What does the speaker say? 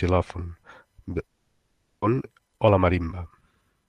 xilòfon, vibràfon o la marimba.